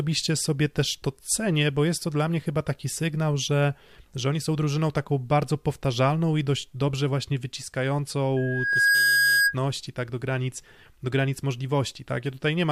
osobiście sobie też to cenię, bo jest to dla mnie chyba taki sygnał, że, że oni są drużyną taką bardzo powtarzalną i dość dobrze właśnie wyciskającą te swoje umiejętności, tak, do granic, do granic możliwości, tak. Ja tutaj nie